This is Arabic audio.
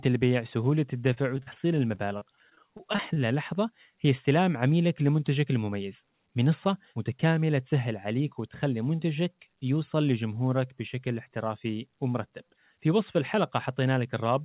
البيع، سهوله الدفع وتحصيل المبالغ. واحلى لحظه هي استلام عميلك لمنتجك المميز. منصة متكاملة تسهل عليك وتخلي منتجك يوصل لجمهورك بشكل احترافي ومرتب. في وصف الحلقة حطينا لك الرابط